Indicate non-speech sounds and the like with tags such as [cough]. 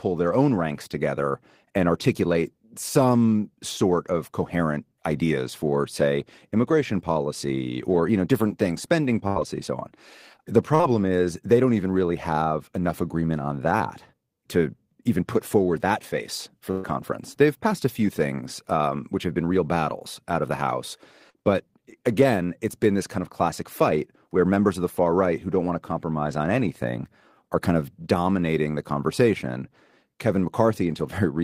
pull their own ranks together and articulate some sort of coherent ideas for, say, immigration policy or, you know, different things, spending policy, so on. The problem is they don't even really have enough agreement on that to even put forward that face for the conference. They've passed a few things, um, which have been real battles out of the House. But again, it's been this kind of classic fight where members of the far right who don't want to compromise on anything are kind of dominating the conversation. Kevin McCarthy, until [laughs] very